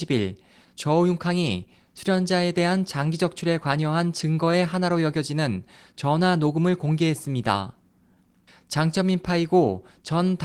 30일 저우융캉이 출연자에 대한 장기 적출에 관여한 증거의 하나로 여겨지는 전화 녹음을 공개했습니다. 장점인 파이고 전